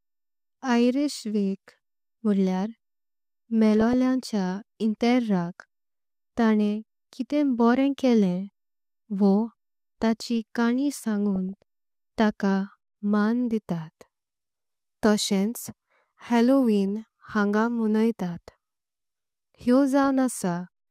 Irish wake म्होळ्ळें मेलॆलॆचॆआ। इंटराक तान्नॆं कितें बोरं केंल्ळें वॊ ताची खाणी सांगुन। ताका मानं दीतात तॊशेंच हेलौवीन हच्‍।व। मोणॆतात हेंऊन आसा